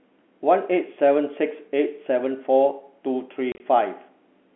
one eight seven six eight seven four two three five